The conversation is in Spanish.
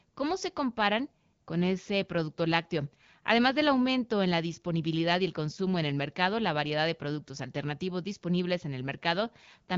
cómo se comparan con ese producto lácteo. Además del aumento en la disponibilidad y el consumo en el mercado, la variedad de productos alternativos disponibles en el mercado